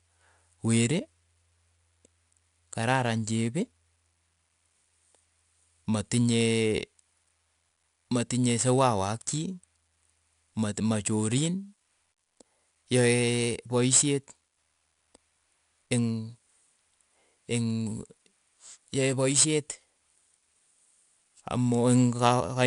weri, kararan chichi matinyee matinye siwawa ak chii, mat machoriin, yae poisheet eng' eng' yae poisheet amu eng' ka-